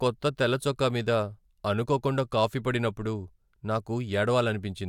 కొత్త తెల్ల చొక్కా మీద అనుకోకుండా కాఫీ పడినప్పుడు నాకు ఏడవాలనిపించింది.